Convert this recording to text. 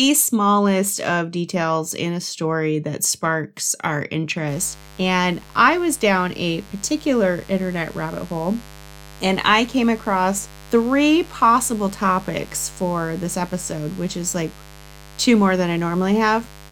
the smallest of details in a story that sparks our interest. And I was down a particular internet rabbit hole and I came across three possible topics for this episode, which is like two more than I normally have.